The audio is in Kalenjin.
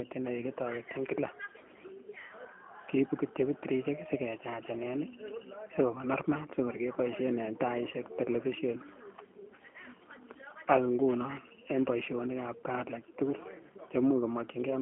ak keketoketyin kilak, keibu kitiok betirishek sikechachenen sikokonor maat sikor keboishen en taishek, television ak ing'unon en boishonikab kaa alaak tukul cheimuch komokying'ee